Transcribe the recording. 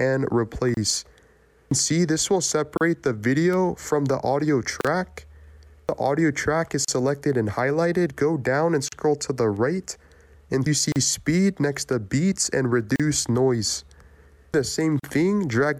and replace. See this will separate the video from the audio track. The audio track is selected and highlighted. Go down and scroll to the right and you see speed next to beats and reduce noise. The same thing, drag